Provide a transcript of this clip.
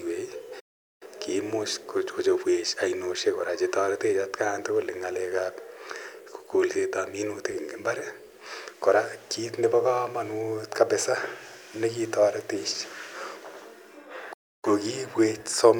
Highway, kiimuch kochepwech ainoshek kora che taretet atian tugul eng' ng'alek ap kolset ap minitik eng' imbar. Kora kiit nepo kamanut kabisa ne kitaretech ko kiipwech